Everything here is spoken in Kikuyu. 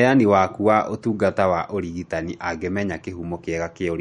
waku wa ũtungata wa ũrigitani angĩmenya kĩhumo kĩega kĩa